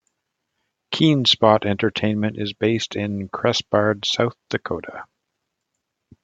Keenspot Entertainment is based in Cresbard, South Dakota.